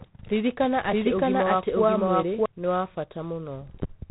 Ririkana atĩ ũgima waku wa mwĩrĩ nĩ wa bata mũno.